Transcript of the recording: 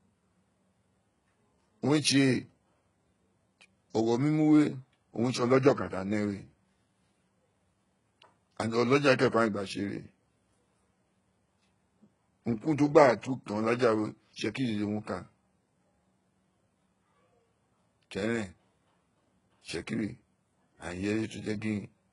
owun re tse ọgho múmú wéè owun re tse ọlàja o̱ kan tí agháàn nẹ wéè o̱làjà kérèn fọ agháàn éè gba tse érè urun kurun tí ó gbáà àrà tunkan ola fà we itsekírí dèdè owun ó ubo tí uwo gháà osààn wo wa ka ri ni ẹye we igháàn we dèdè fénè fénè igháàn urun tí o lèlè utse itsẹkírì we réèn gbi itsekírí kélè ka lóò ní áà utse tí o lèlè we re di agháàn kérèn fo mu ọghọ réèn óò tu alẹ bi àlè wà itsekírì dí o mu ọghọ owun re tse ọgho mú mú wéè owun re tse o̱làjà ọkan tí agháàn nẹ wéè ọlàjà kérèn fọ agháàn éè gba tse érè urun kurun tí ó gbáà àrà fun kan olà jà we itsekírí dédè owun ó kan te ri érèn itsekírí agháàn irẹye tí o je gin